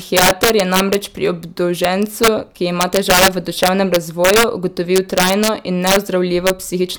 psihiater je namreč pri obdolžencu, ki ima težave v duševnem razvoju, ugotovil trajno in neozdravljivo psihično